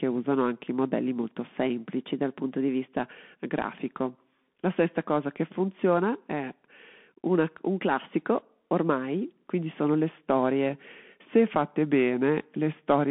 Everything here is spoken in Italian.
usano anche modelli molto semplici dal punto di vista grafico. La sesta cosa che funziona è una, un classico ormai, quindi sono le storie. Se fatte bene, le storie